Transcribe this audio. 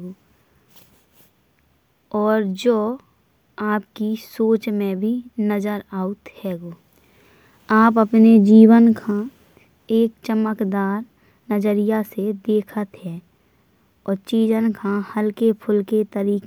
और जो आपकी सोच में भी नजर आउट्ट हइंगो। आप अपने जीवन का एक चमकदार नजरिया से देखत है। और चीज़न का हलके फुलके तरीकेन